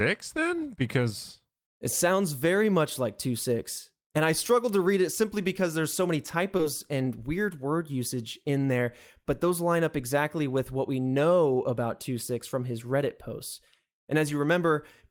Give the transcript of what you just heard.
six then? Because it sounds very much like two six. And I struggled to read it simply because there's so many typos and weird word usage in there, but those line up exactly with what we know about two six from his Reddit posts. And as you remember,